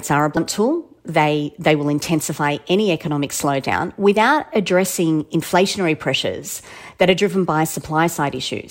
are a blunt tool. They, they will intensify any economic slowdown without addressing inflationary pressures that are driven by supply side issues.